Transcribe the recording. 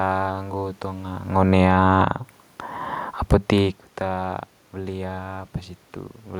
nggo tong ngo one apotik kut weli apa situ